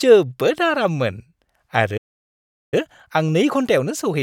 जोबोद आराममोन आरो आं 2 घन्टायावनो